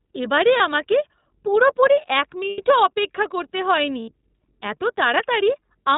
এবারে আমাকে পুরোপুরি এক মিনিটও অপেক্ষা করতে হয়নি। এত তাড়াতাড়ি